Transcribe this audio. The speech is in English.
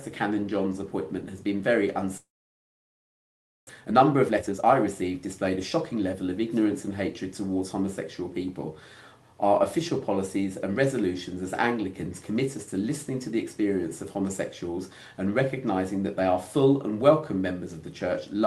to Canon John's appointment has been very unsavoury A number of letters I received displayed a shocking level of ignorance and hatred towards homosexual people our official policies and resolutions as Anglicans commit us to listening to the experience of homosexuals and recognising that they are full and welcome members of the Church